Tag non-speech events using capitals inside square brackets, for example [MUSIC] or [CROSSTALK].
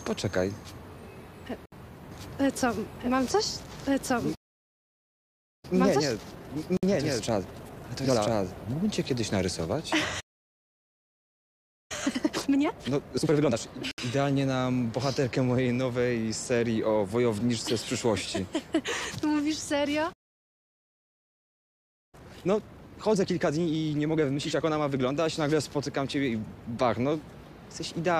Poczekaj. E, co, mam coś? N nie, nie. Ale to jest czas. Jola, Mógłbym cię kiedyś narysować? [LAUGHS] Mnie? No, super wyglądasz. Idealnie na bohaterkę mojej nowej serii o wojowniczce z przyszłości. [LAUGHS] Mówisz serio? No, chodzę kilka dni i nie mogę wymyślić, jak ona ma wyglądać. Nagle spotykam ciebie i bach, no, jesteś